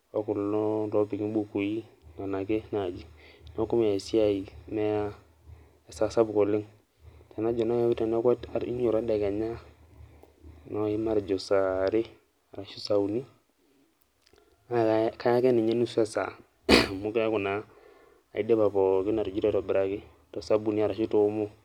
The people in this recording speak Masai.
we ele nai opiki mbukuineaku meya esaa sapuk ,tanajo nai metaa kainyototo tedekenya nai matejo saaare ashubsauni na kaya akeenye nusu esaa amu keaku aidipa pookin atujuto tosabuni ashu teomo